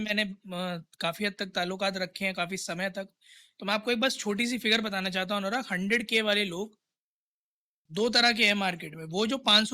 मैंने काफ़ी हद तक ताल्लुकात रखे हैं काफ़ी समय तक तो मैं आपको एक बस छोटी सी फिगर बताना चाहता हूँ अनुराग हंड्रेड के वाले लोग दो तरह के हैं मार्केट में वो जो पाँच सौ